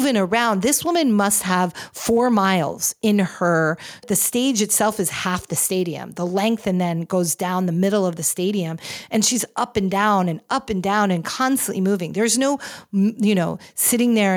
around. This woman must have four miles in her. The stage itself is half the stadium, the length, and then goes down the middle of the stadium. And she's up and down and up and down and constantly moving. There's no, you know, sitting there